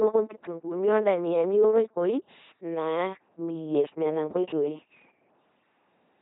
onkitunguuni ondaniani oroikoi naa niyierr, nena nkoitoi.